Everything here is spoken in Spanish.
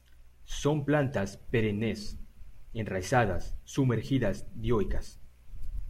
Son plantas perennes, enraizadas sumergidas, dioicas.